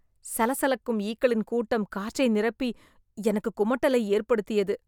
சலசலக்கும் ஈக்களின் கூட்டம் காற்றை நிரப்பி, எனக்கு குமட்டலை ஏற்படுத்தியது.